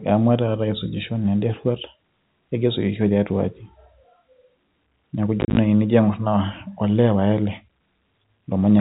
eamua taata aisujisho, nenda erruat, kegira aisujisho tiatua aji. Neeku jo tenijo duo nai aing'or olee pae ele, omanya